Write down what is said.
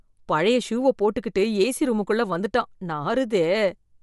பழைய ஷூவ போட்டுக்கிட்டு ஏசி ரூமுக்குள்ள வந்துட்டான், நாறுதே.